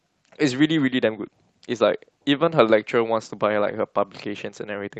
it's really really damn good it's like even her lecturer wants to buy like her publications and everything